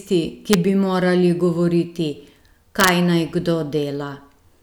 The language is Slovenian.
ki bi morali govoriti, kaj naj kdo dela.